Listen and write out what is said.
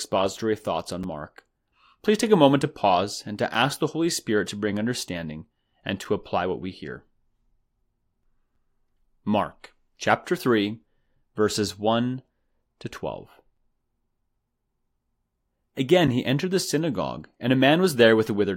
expository thoughts on Mark. Please take a moment to pause and to ask the Holy Spirit to bring understanding and to apply what we hear. Mark chapter 3, verses 1 to 12. Again he entered the synagogue, and a man was there with a withered